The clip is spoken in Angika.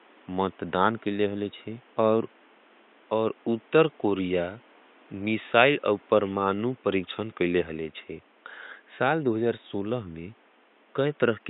महत्तदान केले होले छे और उत्तर कोरिया मिसाईल अवपर मानू परिक्षन केले होले छे साल में कई तरह